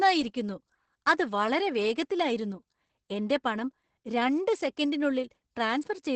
നന്നായിരിക്കുന്നു. അത് വളരെ വേഗത്തിലായിരുന്നു. എന്‍റെ പണം രണ്ട് സെക്കൻഡിനുള്ളിൽ ട്രാൻസ്ഫർ ചെയ്തു.